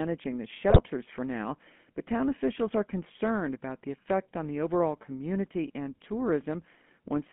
managing the shelters for now, but town officials are concerned about the effect on the overall community and tourism once